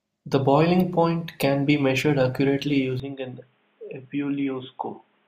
The boiling point can be measured accurately using an ebullioscope.